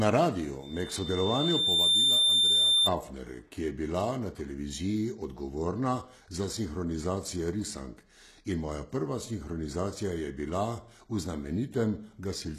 Na radiu me je k sodelovanju povabila Andreja Hafner, ki je bila na televiziji odgovorna za sinhronizacije risank, in moja prva sinhronizacija je bila v znamenitem Gasilcu